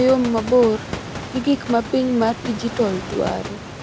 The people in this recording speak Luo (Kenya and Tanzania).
mayom mabor gi gik ma piny mar dijital dwaro